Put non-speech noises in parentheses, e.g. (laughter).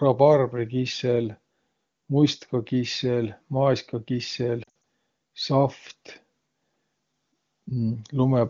rabarbrikissel, must'kakissel, maaskakissel, sahvt, (hesitation)